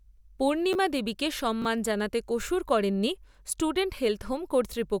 পূর্ণিমা দেবীকে সম্মান জানাতে কসুর করেননি, স্টুডেন্টস হেলথ হোম কর্তৃপক্ষ